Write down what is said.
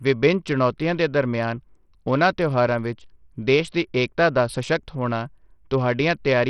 ਵਿਭਿੰਨ ਚੁਣੌਤਆਂ ਦੇ ਦਰਮਿਆਨ, ਇਨ੍ਹਾਂ ਤਿਉਹਾਰਾਂ ਵਿੱਚ ਦੇਸ਼ ਦੀ ਏਕਤਾ ਦਾ ਸ਼ਸਕਤ ਹੋਣਾ ਤੁਹਾਡੀਆਂ ਤਿਆਰੀਆਂ